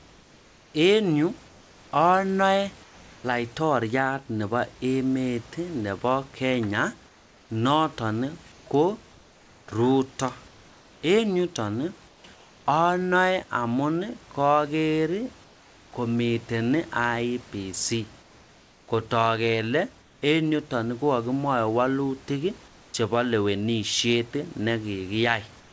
en yu anae laitoriat nebo emet nebo Kenya nooton ko Ruto. en yuuton anae amun kageer komiten IEBC. kotook kele en yuton kokakimwae walutik chebo lewenisiet nekikiyai.